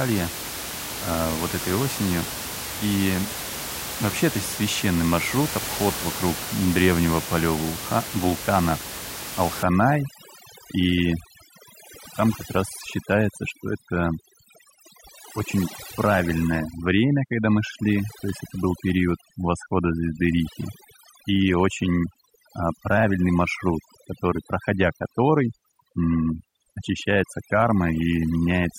э, вот этой осенью. И вообще это священный маршрут, обход вокруг древнего вулкана Алханай. И там как раз считается, что это очень правильное время, когда мы шли, то есть это был период восхода звезды Рихи, и очень а, правильный маршрут, который, проходя который, м, очищается карма и меняется